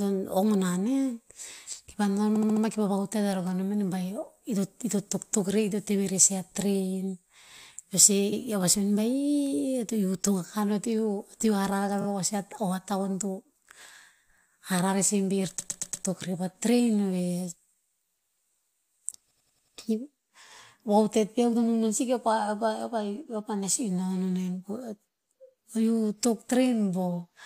to ong ona nen, kii pah noma ki pah vahutet to ro kaneo manih ba ir- irr to- to- tok- tok rer irr to teh me'rer sih a train. pah suei io ba sun, "ii eo to iuh tok akah no, eo to iuhe- eo to iuh hara no sii o a tavohn to hara rer sih bir tok rer va train veh." vahutet pih nono nung non sih keo pah, eo pah- eo pah nes iuh nono ner, aiuh top tren bo.